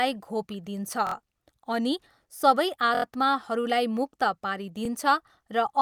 घोपिदिन्छ अनि सबै आत्माहरूलाई मुक्त पारिदिन्छ र